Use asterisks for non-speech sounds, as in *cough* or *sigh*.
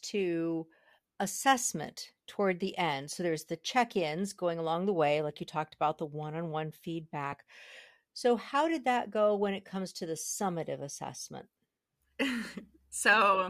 to assessment toward the end. So there's the check ins going along the way, like you talked about the one on one feedback. So, how did that go when it comes to the summative assessment? *laughs* so,